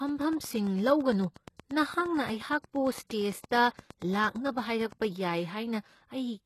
ꯐꯝꯐꯝꯁꯤꯡ ꯂꯧꯒꯅꯨ ꯫ ꯃꯍꯥꯛꯅ ꯑꯩꯍꯥꯛꯄꯨ ꯁ꯭ꯇꯦꯖꯗ ꯂꯥꯛꯅꯕ ꯍꯥꯏꯔꯛꯄ ꯌꯥꯏ ꯍꯥꯏꯅ ꯑꯩ